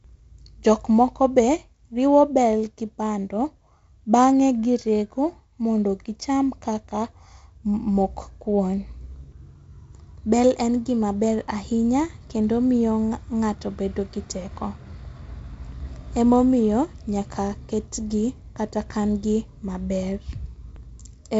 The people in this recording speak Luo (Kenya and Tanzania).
Jok moko be riwo bel gi bando bang'e girego mondo gicham kaka mok kuon. Bel en gima ber ahinya kendo miyo ng'ato bedo gi teko. Emomiyo nyaka ket gi kata kan gi maber. E